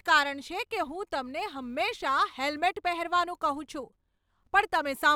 જ કારણ છે કે હું તમને હંમેશાં હેલ્મેટ પહેરવાનું કહું છું, પણ તમે